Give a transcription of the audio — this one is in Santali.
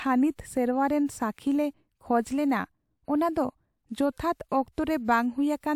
ᱛᱷᱟᱹᱱᱤᱛ ᱥᱮᱨᱣᱟ ᱨᱮᱱ ᱥᱟᱠᱷᱤ ᱞᱮ ᱠᱷᱚᱡ ᱞᱮᱱᱟ ᱚᱱᱟ ᱫᱚ ᱡᱚᱛᱷᱟᱛ ᱚᱠᱛᱚ ᱨᱮ ᱵᱟᱝ ᱦᱩᱭ ᱟᱠᱟᱱ